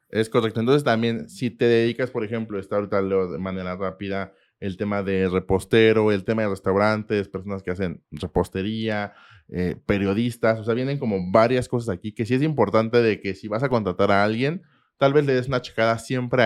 Es correcto. Entonces también, si te dedicas, por ejemplo, está ahorita de manera rápida el tema de repostero, el tema de restaurantes, personas que hacen repostería, eh, periodistas, o sea, vienen como varias cosas aquí que sí es importante de que si vas a contratar a alguien, tal vez le des una checada siempre a